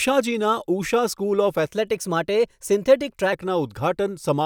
ઉષાજીના Usha school of athletics માટે synthetic ટ્રેકના ઉદ્ઘાટન